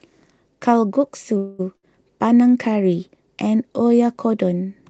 Kalguksu Panang Curry and Oyakodon